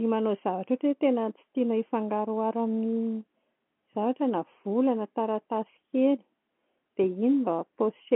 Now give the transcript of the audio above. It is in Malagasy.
zavatra ohatra hoe tsy tianao hifangaroharo amin'ny zavatra na vola na taratasy kely, dia iny mba poche